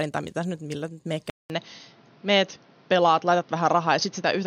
tai mitä nyt, millä nyt meekään sinne. Meet, pelaat, laitat vähän rahaa ja sitten sitä